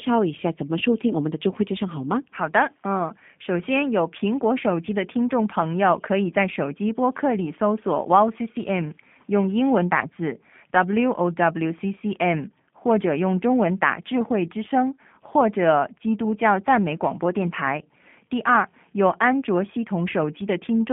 绍一下怎么收听我们的《智慧之声》好吗？好的，嗯，首先有苹果手机的听众朋友，可以在手机播客里搜索 WOWCCM，用英文打字 W O W C C M，或者用中文打“智慧之声”或者“基督教赞美广播电台”。第二，有安卓系统手机的听